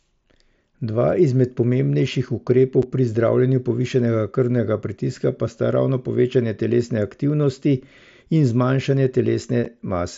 Dva izmed pomembnejših ukrepov pri zdravljenju povišanega krvnega pritiska pa sta ravno povečanje telesne aktivnosti in zmanjšanje telesne mase.